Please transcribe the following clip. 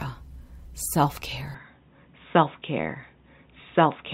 self care, self care, self